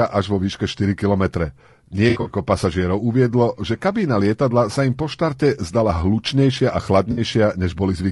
až vo výške 4 km. Niekoľko pasažierov uviedlo, že kabína lietadla sa im po štarte zdala hlučnejšia a chladnejšia, než boli